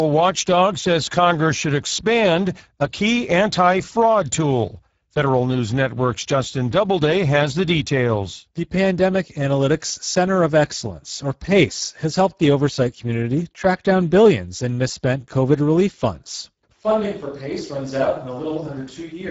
watchdog says Congress should expand a key anti fraud tool. Federal News Network's Justin Doubleday has the details. The Pandemic Analytics Center of Excellence, or PACE, has helped the oversight community track down billions in misspent COVID relief funds. Funding for PACE runs out in a little under two